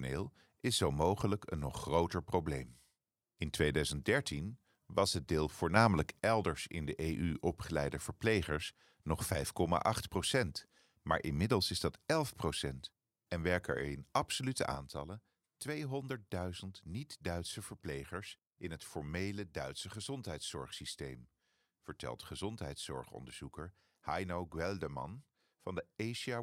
personeel is zo mogelijk een nog groter probleem. In 2013 was het deel voornamelijk elders in de EU opgeleide verplegers nog 5,8 procent, maar inmiddels is dat 11 procent en werken er in absolute aantallen 200.000 niet-Duitse verplegers in het formele Duitse gezondheidszorgsysteem, vertelt gezondheidszorgonderzoeker Heino Gueldeman van de Asia